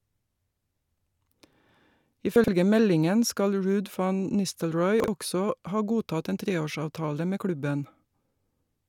Ifølge meldingen skal Ruud van Nistelrooy også ha godtatt en treårsavtale med klubben.